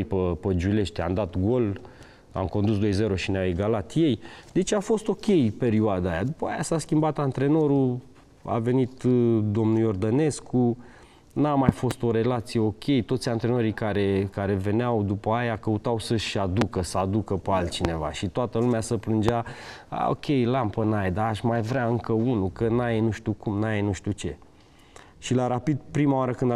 pe, pe Giulești, am dat gol, am condus 2-0 și ne-a egalat ei. Deci a fost ok perioada aia. După aia s-a schimbat antrenorul, a venit uh, domnul Iordănescu, N-a mai fost o relație ok, toți antrenorii care, care veneau după aia căutau să-și aducă, să aducă pe altcineva și toată lumea să plângea, A, ok, lampă n-ai, dar aș mai vrea încă unul, că n-ai nu știu cum, n-ai nu știu ce. Și la Rapid, prima oară când am